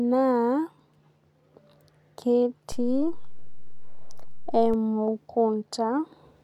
naa ketii emukunta